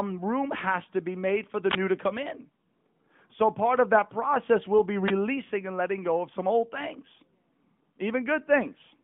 room has to be made for the new to come in. So part of that process will be releasing and letting go of some old things, even good things.